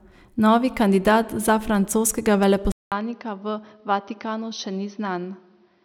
Novi kandidat za francoskega veleposlanika v Vatikanu še ni znan.